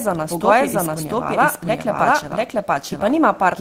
Pogoje za nastop je izpolnjevala le Klepačeva,